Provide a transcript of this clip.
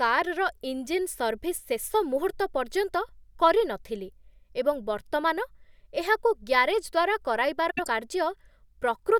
କାର୍ର engine service ଶେଷ ମୁହୂର୍ତ୍ତ ପର୍ଯ୍ୟନ୍ତ କରିନଥିଲି, ଏବଂ ବର୍ତ୍ତମାନ ଏହାକୁ ଗ୍ୟାରେଜ୍ ଦ୍ୱାରା କରାଇବାର କାର୍ଯ୍ୟ ପ୍ରକୃତରେ